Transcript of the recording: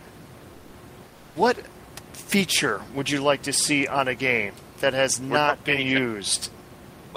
what feature would you like to see on a game that has not been used